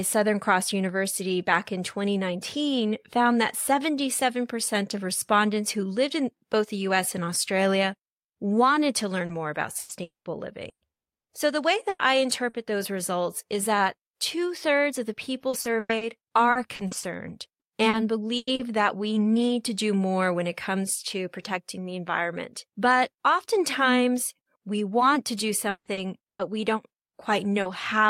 Southern Cross University back in 2019 found that 77% of respondents who lived in both the US and Australia wanted to learn more about sustainable living. So, the way that I interpret those results is that two thirds of the people surveyed are concerned and believe that we need to do more when it comes to protecting the environment. But oftentimes, we want to do something, but we don't quite know how